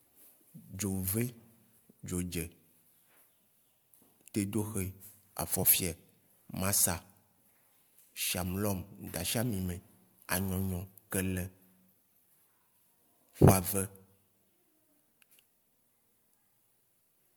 Dzo ve, dzo dze, tedohe, fɔfiɛ, masa, shamlɔm, dashiamime, anyɔnyɔ, kele, ƒave.